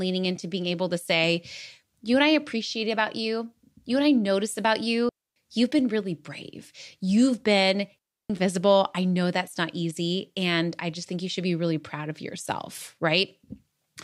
leaning into being able to say, you and I appreciate about you, you and I notice about you. You've been really brave. You've been visible. I know that's not easy. And I just think you should be really proud of yourself, right?